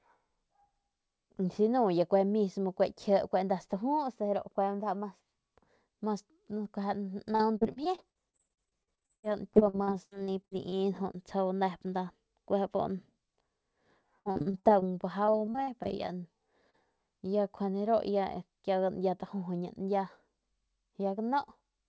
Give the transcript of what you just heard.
xiñiu kue kara tnankie tjuusan nda ma stanan kiua nip tsjau lii nda kuje nda ntan bajau me ya tjujuñin ya gnu.